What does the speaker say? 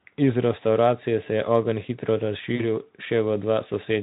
Iz restavracije se je ogenj hitro razširil še v dva sosednja